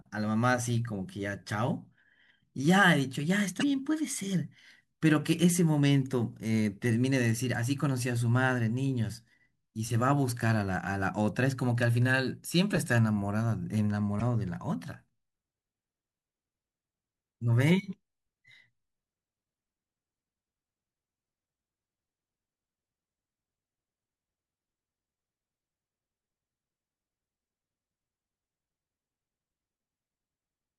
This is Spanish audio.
a la mamá así como que ya chao. Ya he dicho, ya está bien, puede ser, pero que ese momento eh, termine de decir, así conocí a su madre, niños, y se va a buscar a la, a la otra, es como que al final siempre está enamorada, enamorado de la otra. ¿No ve?